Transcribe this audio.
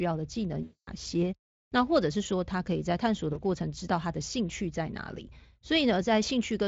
要的技能些，那或者是说他可以在探索的过程知道他的兴趣在哪里。所以呢，在兴趣跟